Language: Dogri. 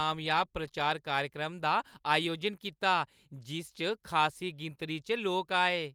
कामयाब प्रचार कार्यक्रम दा अयोजन कीता जिस च खासी गिनतरी च लोक आए।